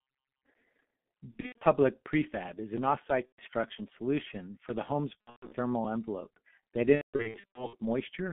B Public prefab is an offsite construction solution for the home's building thermal envelope that integrates bulk moisture,